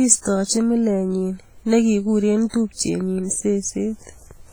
Kakiistochi milenyi ne kikure tupchet nyi seset